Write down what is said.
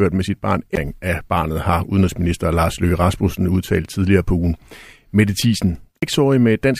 med sit barn evakuering af barnet, har udenrigsminister Lars Løkke Rasmussen udtalt tidligere på ugen. Mette Thiesen, seksårige med dansk